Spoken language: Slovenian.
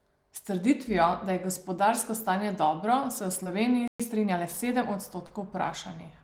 S trditvijo, da je gospodarsko stanje dobro, se v Sloveniji strinja le sedem odstotkov vprašanih.